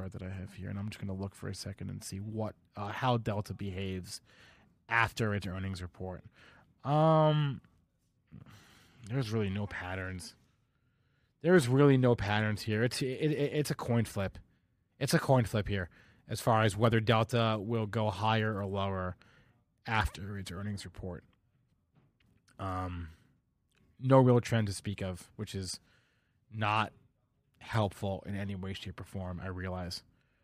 that I have here, and I'm just going to look for a second and see what uh, how Delta behaves after its earnings report. Um, there's really no patterns. There's really no patterns here. It's it, it, it's a coin flip. It's a coin flip here as far as whether Delta will go higher or lower after its earnings report. Um no real trend to speak of, which is not helpful in any way, shape, or form. I realize.